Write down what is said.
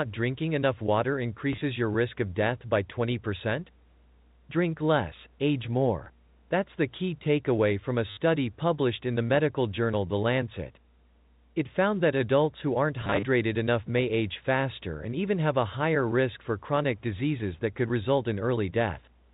drinking enough water increases your risk of death by 20%? Drink less, age more. That's the key takeaway from a study published in the medical journal The Lancet. It found that adults who aren't hydrated enough may age faster and even have a higher risk for chronic diseases that could result in early death.